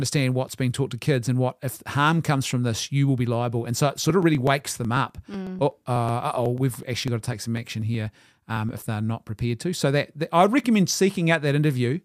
understand what's being taught to kids and what if harm comes from this, you will be liable. And so it sort of really wakes them up. Mm. Oh, uh, oh, we've actually got to take some action here um, if they're not prepared to. So that, that I'd recommend seeking out that interview.